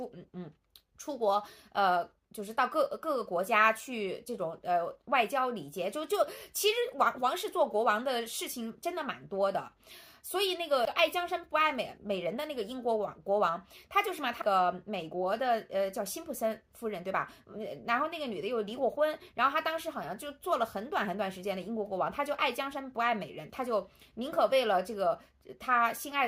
嗯嗯出国呃。就是到各各个国家去这种呃外交礼节，就就其实王王室做国王的事情真的蛮多的，所以那个爱江山不爱美美人的那个英国王国王，他就是嘛，他个美国的呃叫辛普森夫人对吧？然后那个女的又离过婚，然后他当时好像就做了很短很短时间的英国国王，他就爱江山不爱美人，他就宁可为了这个他心爱